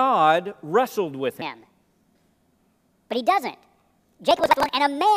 God wrestled with him. But he doesn't. Jacob was left alone, and a man